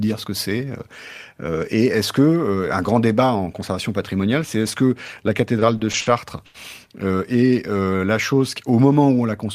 dire ce que c'est euh, euh, Et est-ce que un grand débat en conservation patrimoniale, c'est est-ce que la cathédrale de Chartres est la chose au moment où on l'a